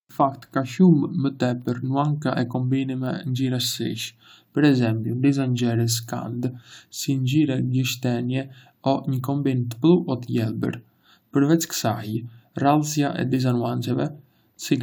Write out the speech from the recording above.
Ndë fakt, ka shumë më tepër nuanca e kombinime ngjyrash sysh. Për ezembju, disa njerëz kandë sy ngjyrë gështenje o një kombinim të blu e të gjelbër. Përveç kësaj, rrallësia e disa nuancave, si